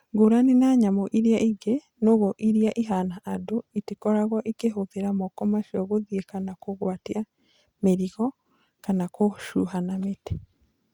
Ngũrani na nyamũ iria ingĩ, nũgũ iria ihana andũ itikoragwo ikĩhũthĩra moko macio gũthii kana kũgwatia mĩrigo kana gũcuha na mĩtĩ.